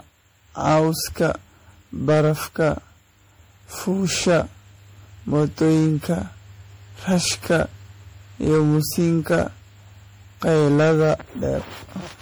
cawska, barafka fuusha, mootooyinka, rashka, iyo muusiga qaylada dheer.